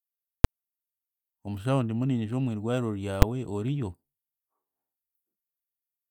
Omushaho ndimu niinyija omwirwariro ryawe oriyo?